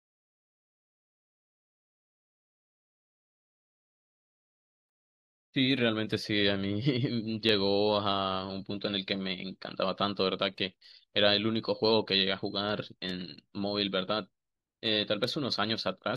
Sí, realmente sí, a mí llegó a un punto en el que me encantaba tanto, ¿verdad? Que era el único juego que llegué a jugar en móvil, ¿verdad? Eh, tal vez unos años atrás,